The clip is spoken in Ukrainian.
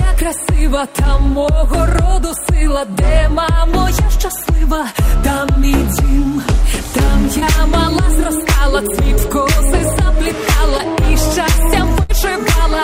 Красива, там мого роду сила, де мамо, я щаслива, там мій дім, там я мала зростала, цвіт в коси заплітала і щастям вишивала.